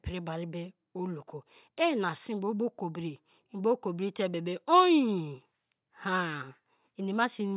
pri maribe aloko ina sin ba o bo kobri, enbo kobri te bebe on ha-aa inima so i nimi